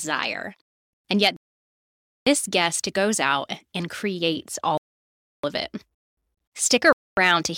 desire. And yet, this guest goes out and creates all of it. Stick around to